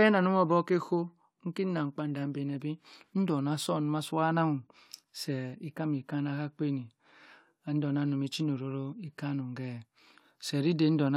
nanghanobok ka koo nkinam mmkpanagham nza benebi ndona soh sua nahum seh ikami kana ah akpien sa dinny ndongha